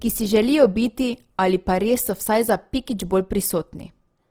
Ki si želijo biti ali pa res so vsaj za pikič bolj prisotni.